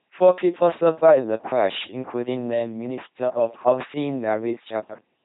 Four people survived the crash, including then Minister of Housing, Larry Shaben.